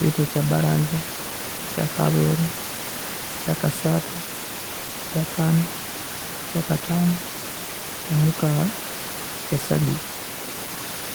Thuwithe kyabalhaza, kyakabiri, kyakasathu, kyakani, kyakathanu, kyamukagha, kyasabithi.